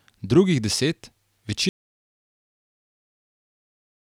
Drugih deset, večinoma